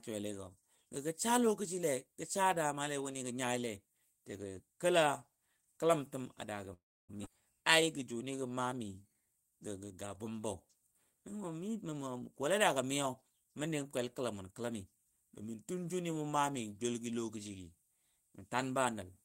gə dama le gə sa kələm a dagə mi jʊni gə ma mi ga bʊmbɔ. nəngɔ məɔ məndi kwel kɛləm kɛləmi domin tun juni mʊ mami joul gɔ lokaci mə tanba nəl